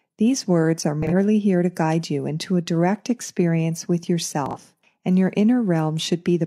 These words are merely here to guide you into a direct experience with yourself, and your inner realm should be the